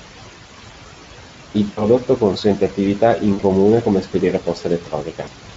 Il prodotto consente attività in comune come spedire posta elettronica.